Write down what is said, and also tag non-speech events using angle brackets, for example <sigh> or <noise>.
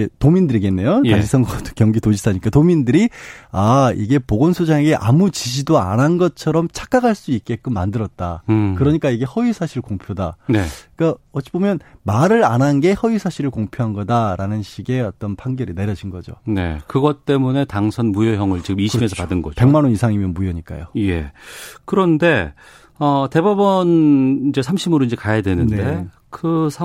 도민들이겠네요. 예. 다시 선거 <laughs> 경기도지사니까 도민들이 아 이게 보건소장에게 아무 지시도 안 한 것처럼 착각할 수 있게끔 만들었다. 음. 그러니까 이게 허위사실 공표다. 네. 그러니까 어찌 보면 말을 안 한 게 허위사실을 공표한 거다라는 식의 어떤 판결이 내려진 거죠. 네, 그것 때문에 당선 무효형을 지금 2심에서 그렇죠. 받은 거죠. 100만 원 이상이면 무효니까요. 예. 그런데 어, 대법원 이제 3심으로 이제 가야 되는데 네. 그